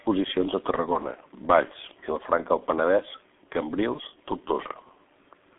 exposicions a Tarragona, Valls, Vilafranca del Penedès, Cambrils, Tortosa.